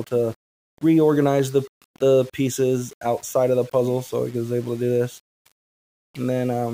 to reorganize the the pieces outside of the puzzle, so I was able to do this. And then, um,